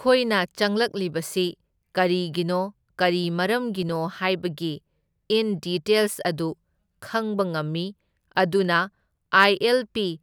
ꯃꯈꯣꯏꯅ ꯆꯪꯂꯛꯂꯤꯕꯁꯤ ꯀꯔꯤꯒꯤꯅꯣ ꯀꯔꯤ ꯃꯔꯝꯒꯤꯅꯣ ꯍꯥꯏꯕꯒꯤ ꯏꯟ ꯗꯤꯇꯦꯜꯁ ꯑꯗꯨ ꯈꯪꯕ ꯉꯝꯃꯤ ꯑꯗꯨꯅ ꯑꯥꯏ ꯑꯦꯜ ꯄꯤ